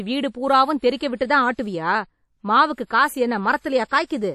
வீடு பூராவும் தெரிக்க விட்டு தான் ஆட்டுவியா? மாவுக்கு காசு என்ன மரத்துலையா காய்க்குது